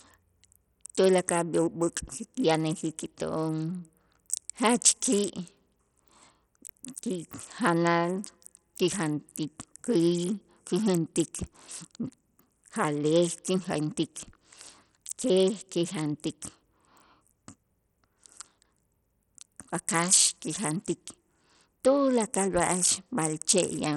tulakal b'äk' janäjij kito'on jach ki' ki' janal kijantik käy, kijantik jalej, kinjantik keej, kijantik wakax, kijantik tulakal b'a'ax b'a'alche'